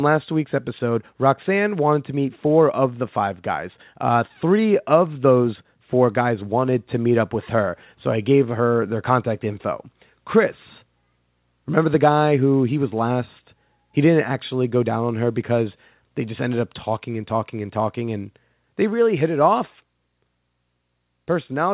last week's episode, Roxanne wanted to meet four of the five guys. Uh, three of those four guys wanted to meet up with her, so I gave her their contact info. Chris, remember the guy who he was last? He didn't actually go down on her because they just ended up talking and talking and talking, and they really hit it off personality